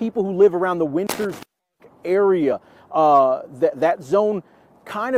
people who live around the Winters area. Uh, that, that zone kind